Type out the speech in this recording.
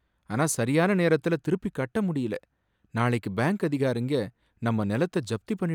ஆனா சரியான நேரத்துல திருப்பிக் கட்ட முடியலை. நாளைக்கு பேங்க் அதிகாரிங்க நம்ம நிலத்த ஜப்தி